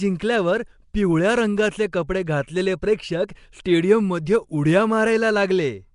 जिंकल्यावर पिवळ्या रंगाचे कपडे घातलेले प्रेक्षक स्टेडियममध्ये उड्या मारायला लागले.